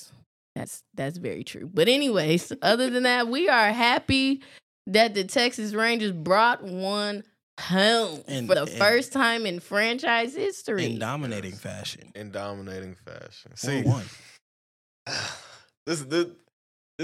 that's that's very true. But anyways, other than that, we are happy that the Texas Rangers brought one home and, for the and, first time in franchise history in dominating fashion. In dominating fashion, see one. this, this